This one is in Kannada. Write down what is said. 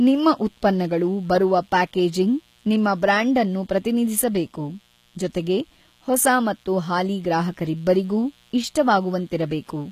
ನಿಮ್ಮ ಉತ್ಪನ್ನಗಳು ಬರುವ ಪ್ಯಾಕೇಜಿಂಗ್ ನಿಮ್ಮ ಬ್ರಾಂಡ್ಅನ್ನು ಪ್ರತಿನಿಧಿಸಬೇಕು, ಜೊತೆಗೆ ಹೊಸ ಮತ್ತು ಹಾಲಿ ಗ್ರಾಹಕರಿಬ್ಬರಿಗೂ ಇಷ್ಟವಾಗುವಂತಿರಬೇಕು.